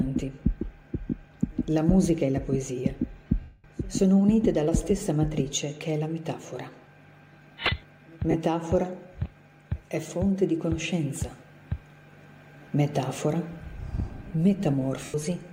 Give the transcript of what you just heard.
La musica e la poesia sono unite dalla stessa matrice che è la metafora. Metafora è fonte di conoscenza. Metafora, metamorfosi,